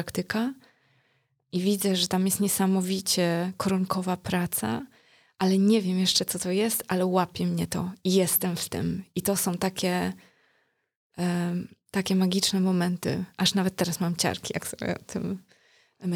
praktyka – i widzę, że tam jest niesamowicie koronkowa praca, ale nie wiem jeszcze, co to jest, ale łapie mnie to i jestem w tym. I to są takie, takie magiczne momenty. Aż nawet teraz mam ciarki, jak sobie o tym